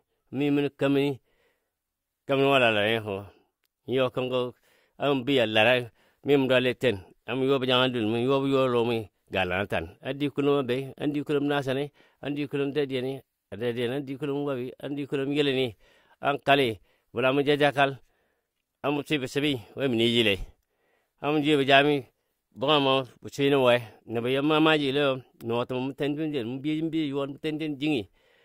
mimunən keməni kemən wo a lara nyo kənkɔ. you kənkɔ a bei a lara mi mu dwalle ten na yuwobɔ jangai a dəl mɔ yuwo bɔ yuwoi a lɔmɔi galana tan a dikulomɔ a be a dikulɔ nasanai na dikulɔm dadiyani a dadiyan, dikulom wabɨɨ a dikulom yilənni, an kalli bula mɔ ja ja kal swibɔ shibi we mu nəji lei. a mɔ jwiyo bɔ jami bugemo mu swi nə we? nəbɔ you ma maaji gəle yo nɔɔtəm mɔ biyojim biyo yuwal mɔ tenjim jingi